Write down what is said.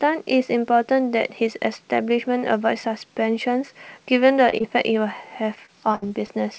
Tan it's important that his establishment avoids suspensions given the effect IT will have on business